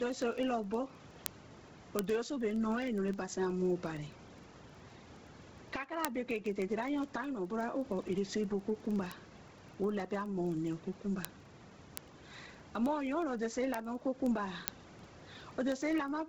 doī so alabo. odoi so ba noi-nu re base amor-oba ri. ka ka bāī koo egeta dere yon tan ro ebow ā ō kōō ā re nsen ōkō kū bā. odesiˏlâmâ